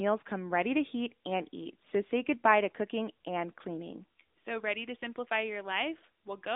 Meals come ready to heat and eat, so say goodbye to cooking and cleaning. So ready to simplify your life? Well, go